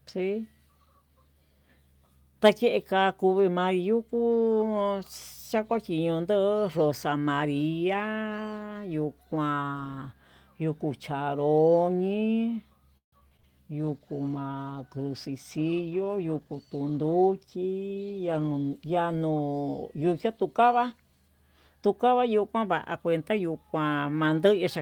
xii tayeka komi mayukuu kuu xamaxhiyo yo'o xo'ó koxa'a manriá yuu kuan yuku chanró oyii yuku ma'a xixiyo yuku kuu yuyiya yanuu, yuka tuu kava'a ukava yuu kuan va'a kuenta yuu kuan mayo kuxa